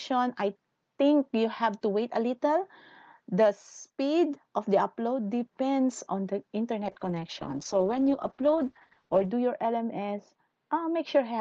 connection, I think you have to wait a little. The speed of the upload depends on the internet connection. So when you upload or do your LMS, uh, make sure you have